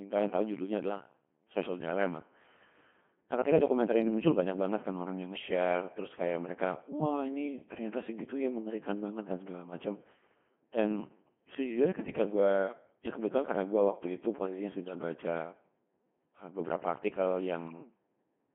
Mungkin kalian tahu judulnya adalah Social Dilemma. Nah ketika dokumenter ini muncul banyak banget kan orang yang nge-share terus kayak mereka wah ini ternyata segitu ya mengerikan banget dan segala macam. Dan sejujurnya ketika gue ya kebetulan karena gue waktu itu posisinya sudah baca eh, beberapa artikel yang